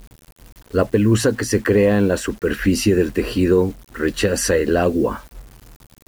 La pelusa que se crea en la superficie del tejido rechaza el agua.